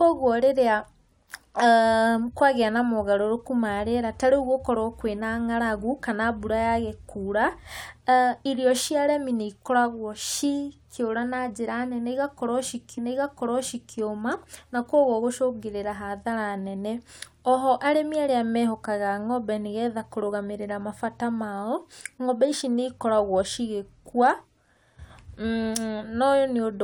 Kogwo rĩrĩa kwagĩa na mogarũrũku ma rĩera, ta rĩu gũkorwo kwĩna ng'aragu, kana mbura yage kuura, irio cia arĩmi nĩ ikoragwo cikĩũra na njĩra nene, cigakorwo cikĩũma, na kogwo gũcũngĩrĩra hathara nene. Oho arĩmi arĩa mehokaga ng'ombe nĩ getha kũrũgamĩrĩra mabata mao; ng'ombe ici nĩ ikoragwo cigĩkua, na ũyũ nĩ ũndũ